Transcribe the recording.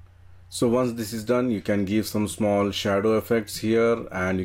so once this is done you can give some small shadow effects here and you